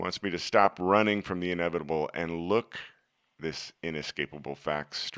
wants me to stop running from the inevitable and look this inescapable fact